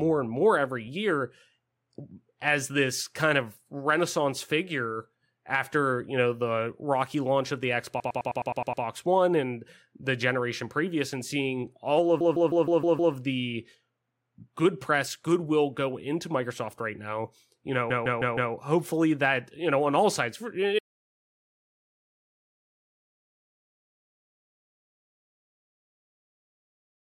more and more every year as this kind of renaissance figure after, you know, the rocky launch of the Xbox One and the generation previous and seeing all of the good press, goodwill go into Microsoft right now, you know, hopefully that, you know, on all sides, it see